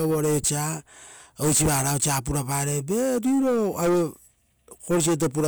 uvare osia osi vara purapareve. Riro regeri